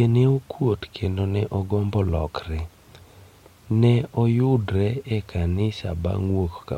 ne okuot kendo ne ogombo lokre, ne oyudre ekanisa bang' wuok ka